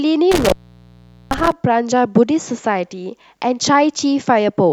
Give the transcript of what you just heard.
Killiney Mahaprajna Buddhist Society and Chai Chee Fire